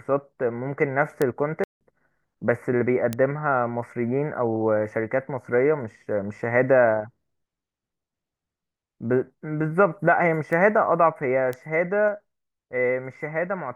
كورسات ممكن نفس الكونتنت بس اللي بيقدمها مصريين او شركات مصريه مش مش شهاده ب... بالظبط لا هي مش شهاده اضعف هي شهاده آه، مش شهاده